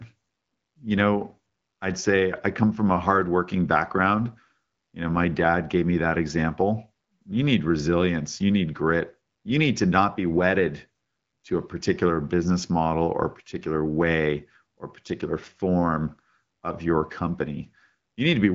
You know, I'd say I come from a hardworking background. You know, my dad gave me that example. You need resilience, you need grit, you need to not be wedded to a particular business model or a particular way or particular form of your company. You need to be